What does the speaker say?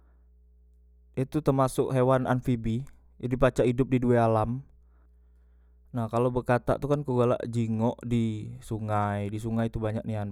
e tu termasok hewan ampibi jadi pacak edop di due alam nah kalo bekatak tu kan ku galak jinggok di sungai di sungai tu banyak nian